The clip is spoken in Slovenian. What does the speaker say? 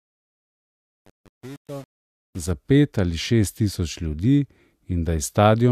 da imaš kapaciteto za pet ali šest tisoč ljudi in da je stadion